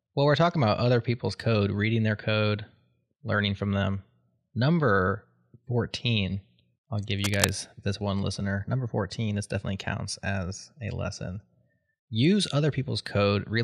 Well, we're talking about other people's code, reading their code, learning from them. Number 14 I'll give you guys this one listener. Number 14, this definitely counts as a lesson. Use other people's code